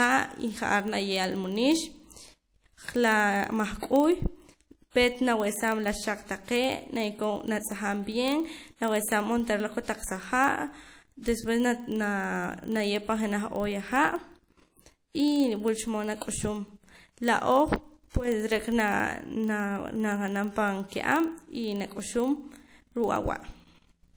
ha' y ja'ar naye almunix laa mahk'uy peet nab'esaam la xaq taqee' naye'em koon natz'ajam bien nawehsaam ontera la kotaq sa'jaa después na naa naye' pan janaj olla ha' y wulcha mood nak'uxum la ooj pue re'ka na naa na'nam pan kiab' y najk'uxum ruu' awa'